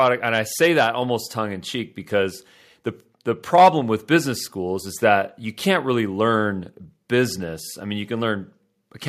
product, and I say that almost tongue in cheek because the the problem with business schools is that you can't really learn business. I mean, you can learn